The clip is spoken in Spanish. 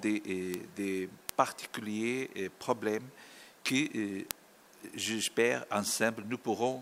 des, euh, des particuliers euh, problèmes que, j'espère, ensemble, nous pourrons,